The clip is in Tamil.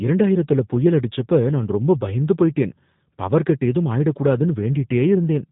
இரண்டாயிரத்துல புயல் அடிச்சப்ப நான் ரொம்ப பயந்து போயிட்டேன், பவர் கட் ஏதும் ஆயிடக்கூடாதுன்னு வேண்டிட்டே இருந்தேன்